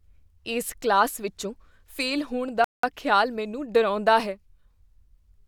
ਇਸ ਕਲਾਸ ਵਿੱਚੋਂ ਫੇਲ ਹੋਣ ਦਾ ਖਿਆਲ ਮੈਨੂੰ ਡਰਾਉਂਦਾ ਹੈ।